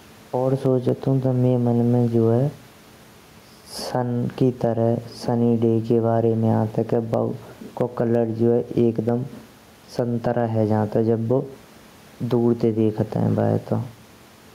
और सोचतूँ तो मये मन में जो है सनी डे के बारे में आनतेय, के बऊ को कलर जो है एक दम संतरा है जंतुय जब बाये दूर ते देखतेइं तो।